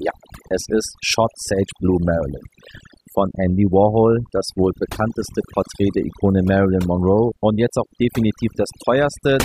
ja. Es ist Shot Sage Blue Marilyn von Andy Warhol, das wohl bekannteste Porträt der Ikone Marilyn Monroe und jetzt auch definitiv das teuerste,